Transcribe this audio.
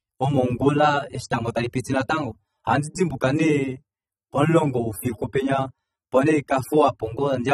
omongula eshi etango talipiti natango ohandi dimbuka nee pomulongo woufiku penya opo nee haikafuwapo handiya